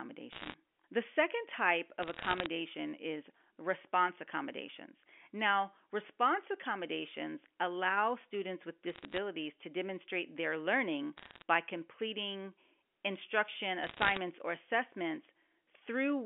accommodation. The second type of accommodation is response accommodations. Now, response accommodations allow students with disabilities to demonstrate their learning by completing instruction, assignments, or assessments through